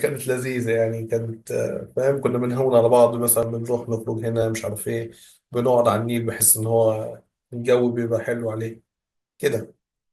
كانت لذيذة يعني كانت آه، فاهم كنا بنهون على بعض مثلا بنروح نخرج هنا مش عارف إيه بنقعد على النيل بحس إن هو الجو بيبقى حلو عليه كده